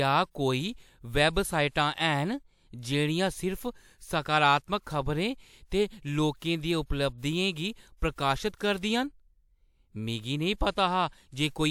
क्या कोई वैबसाइटां हैन जेह्ड़ियां सिर्फ सकारात्मक खबरें ते लोकें दियें उपलब्धियें गी प्रकाशत करदियां न? मिगी नेईं पता हा जे कोई